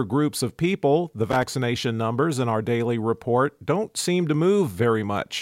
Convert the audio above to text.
groups of people, the vaccination numbers in our daily report don't seem to move very much.